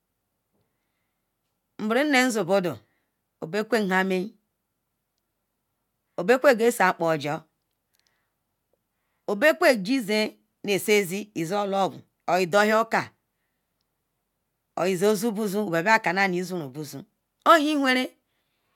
nbro nne si bodou osakwa isan kpaju obokwe l dohiaka ohyizen dohka okaor izen zuubozun yinga nne nkwan bia kasi hin zorunbo zon ohn weren